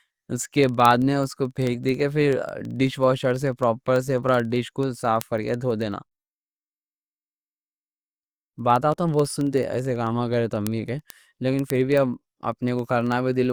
اس کے بعد میں اس کو پھیک دی کے، پھر ڈِش واشر سے پروپر سے پورا ڈِش کو صاف کریے، دھو دینا۔ باتاں بہت سنتے، ایسے کاماں کرتے ہم بھی کے، لیکن پھر بھی اپنے کو کرنا بھی دل